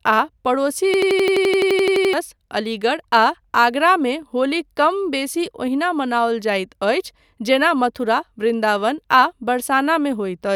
आ पड़ोसी हाथरस, अलीगढ़, आ आगरा मे होली कम बेसी ओहिना मनाओल जाइत अछि जेना मथुरा, वृन्दावन आ बरसाना मे होइत